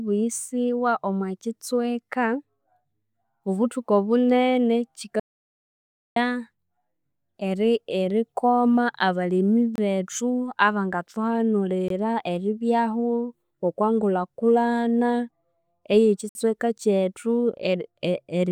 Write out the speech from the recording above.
ow'obuyisiwa omo kitsweka, obuthuku obunene eri erikoma abalhemi bethu abangathuhanulhira eribyaho okwangulhakulhana ey'ekitsweka kyethu eri eri-